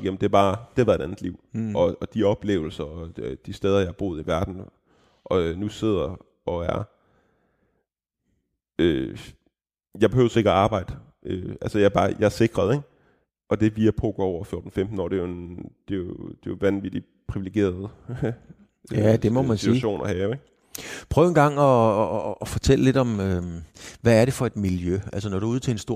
igennem, det, er bare, det var et andet liv. Mm. Og, og, de oplevelser, og øh, de steder, jeg boede i verden, og øh, nu sidder og er, øh, jeg behøver sikkert arbejde. Øh, altså jeg er, bare, jeg er sikret, ikke? Og det via poker over 14-15 år, det er jo, en, det er jo, det er jo vanvittigt privilegeret ja, det må øh, man sige. at have, ikke? Prøv en gang at, at, at fortælle lidt om, øh, hvad er det for et miljø? Altså når du er ude til en stor